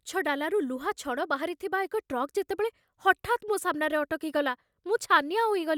ପଛ ଡାଲାରୁ ଲୁହାଛଡ଼ ବାହାରିଥିବା ଏକ ଟ୍ରକ୍ ଯେତେବେଳେ ହଠାତ୍ ମୋ ସାମ୍ନାରେ ଅଟକିଗଲା, ମୁଁ ଛାନିଆ ହୋଇଗଲି।